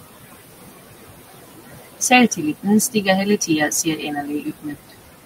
Selvtilliten stiger hele tida, sier Enerly ydmykt.